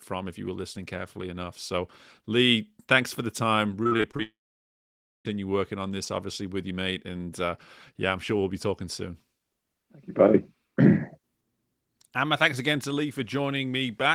from if you were listening carefully enough so lee thanks for the time really appreciate continue working on this obviously with you mate and uh, yeah i'm sure we'll be talking soon thank you buddy And my thanks again to Lee for joining me back